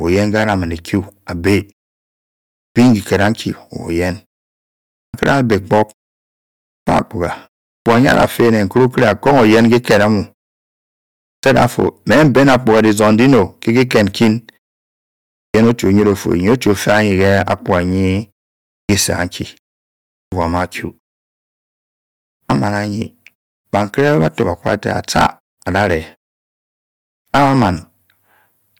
so yen a yeld hean